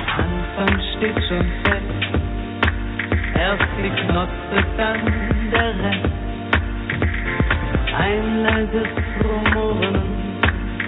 Anfang steht schon fest, erst die Knospe, dann der Rest. Ein leises Rumoren